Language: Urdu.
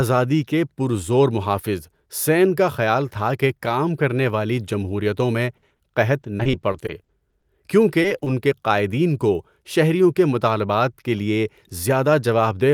آزادی کے پرزور محافظ، سین کا خیال تھا کہ کام کرنے والی جمہوریتوں میں قحط نہیں پڑتے کیونکہ ان کے قائدین کو شہریوں کے مطالبات کے لیے زیادہ جواب دہ